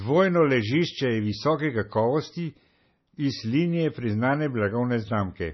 Dvojno ležišče je visoke kakovosti, iz linije priznane blagovne znamke.